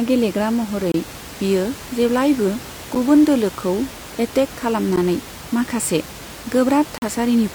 गेलेग्रा महरै, बियो जेब्लायबो गुबुन दोलोखौ एटेक खालामनानै माखासे गोब्राब थासारिनिफ्राय